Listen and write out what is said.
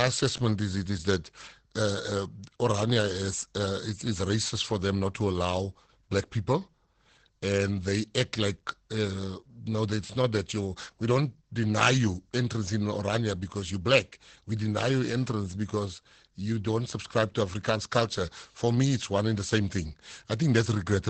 assessment is it is that uh, uh, Orania is uh, it is racist for them not to allow black people, and they act like uh, no, it's not that you we don't deny you entrance in Orania because you're black. We deny you entrance because you don't subscribe to Afrikaans culture. For me, it's one and the same thing. I think that's regrettable.